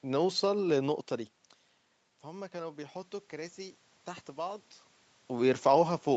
نوصل للنقطة دي فهم كانوا بيحطوا الكراسي تحت بعض ويرفعوها فوق